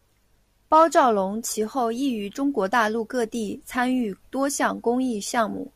包兆龙其后亦于中国大陆各地参与多项公益项目